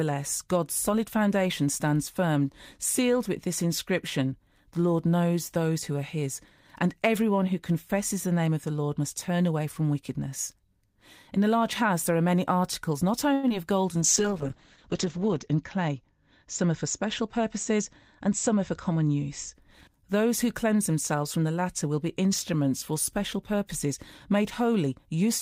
Nevertheless, God's solid foundation stands firm, sealed with this inscription The Lord knows those who are his, and everyone who confesses the name of the Lord must turn away from wickedness. In the large house there are many articles not only of gold and silver, but of wood and clay. Some are for special purposes and some are for common use. Those who cleanse themselves from the latter will be instruments for special purposes, made holy, useful